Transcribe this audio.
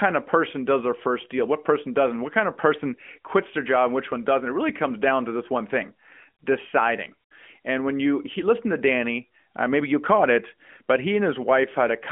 kind of person does their first deal? What person doesn't? What kind of person quits their job and which one doesn't? It really comes down to this one thing deciding. And when you listen to Danny, uh, maybe you caught it, but he and his wife had a